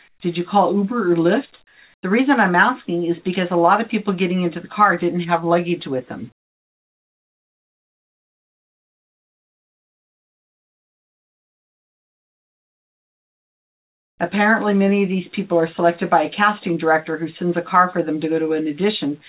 Did you call Uber or Lyft? The reason I'm asking is because a lot of people getting into the car didn't have luggage with them. Apparently, many of these people are selected by a casting director who sends a car for them to go to an audition,